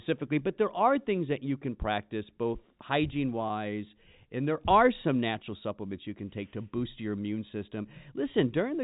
specifically. But there are things that you can practice both hygiene wise, and there are some natural supplements you can take to boost your immune system. Listen, during the